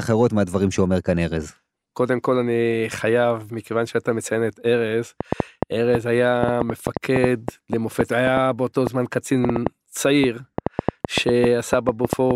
אחרות מהדברים שאומר כאן ארז. קודם כל אני חייב, מכיוון שאתה מציין את ארז, ארז היה מפקד למופת, היה באותו זמן קצין צעיר שעשה בבופור